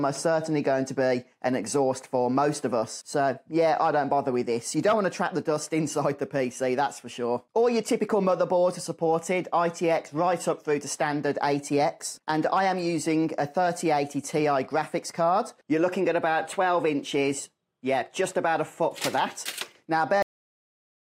almost certainly going to be an exhaust for most of us. So yeah, I don't bother with this. You don't want to trap the dust inside the PC, that's for sure. All your typical motherboards are supported, ITX right up through to standard ATX. And I am using a 3080 Ti graphics card. You're looking at about 12 inches, yeah, just about a foot for that. Now, bear